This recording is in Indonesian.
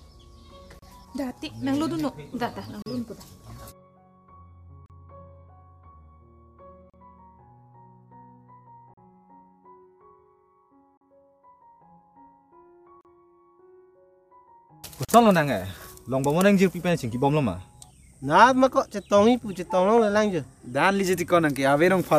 dati nang lo du no data nang lo du Kusong lo nange. Long bomo nang jir pipen sing ki bom lo ma. Na ma ko cetong i pu cetong lo lang jo. Dan li jeti ko nang ki ave rong fat